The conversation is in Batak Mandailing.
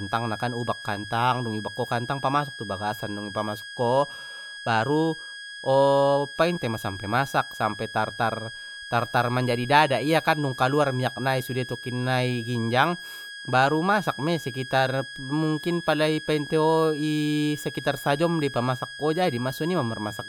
kantangna ubak kantang dung i ubak ko kantang pamasuk tu bagasan dung i pamasuk ko baru, o painte ma sampe masak sampe tar tar manjadi dadak ia kan dung kaluar miak nai sude i ginjang baru masak mei sekitar mungkin pala i painte ho i i sekitar sajom dei pamasakko jadima soni ma mar masak